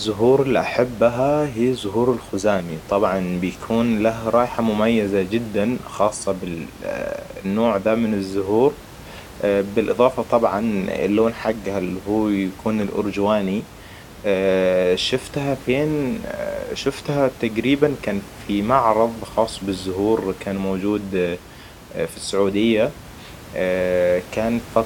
الزهور اللي احبها هي زهور الخزامي. طبعاً بيكون له رائحة مميزة جداً خاصة بال-النوع ذا من الزهور. بالإضافة طبعاً اللون حقها اللي هو يكون الارجواني. شفتها فين؟ اه شفتها تقريباً كان في معرض خاص بالزهور كان موجود في السعودية كان فترة